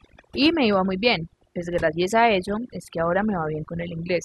y me iba muy bien. Pues gracias a eso es que ahora me va bien con el inglés.